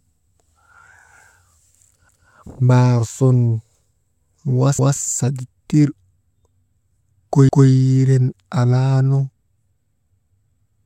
baar sun wasa dittir koyiiren alaanu